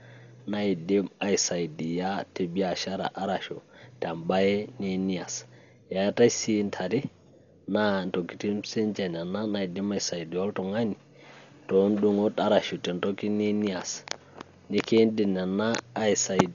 naidim aisaidia te biashara arashu tembaye niyieu niaas, eetae sii ntare naa intokiting siinche nena naidim aisaidia oltung'ani tentoki niyieu nias.